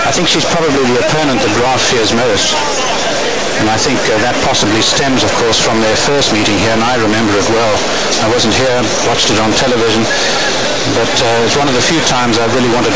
I think she's probably the opponent that Graf fears most. And I think uh, that possibly stems, of course, from their first meeting here, and I remember it well. I wasn't here, watched it on television, but uh, it's one of the few times I really wanted